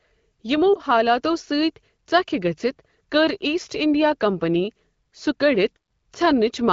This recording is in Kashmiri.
یِمو حالاتو سۭتۍ ژكھ گژھِتھ كٕر ایسٹ اِنڈِیا كمپنی سہ كٕڈِتھ ژھٮ۪نٕچ